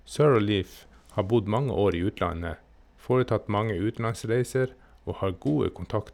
Sirleaf har bodd mange år i utlandet, foretatt mange utenlandsreiser og har gode kontakter